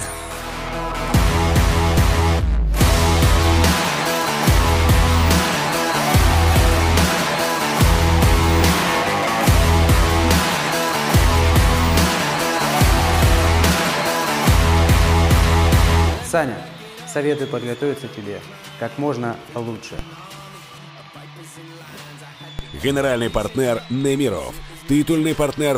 Саня, советую подготовиться тебе как можно лучше. Генеральный партнер Немиров – титульний партнер